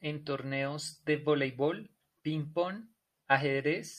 en torneos de voleibol, pingpong, ajedrez,